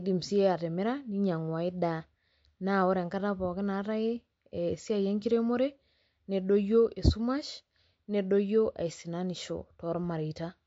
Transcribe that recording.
eidim sii atimira neinyang'u ai daa. Naa ore enkata pookin naatai esiai enkiremore, nedoyio esumash, nedoyio aisinanisho tolmareita.